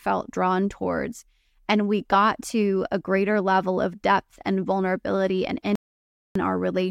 felt drawn towards, and we got to a greater level of depth and vulnerability and in our